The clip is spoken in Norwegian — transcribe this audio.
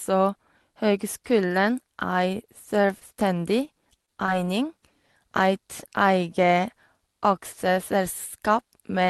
høgskulen ei sjølvstendig eining, eit eige aksjeselskap